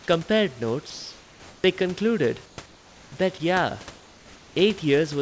compared notes, they concluded that yeah, eight years was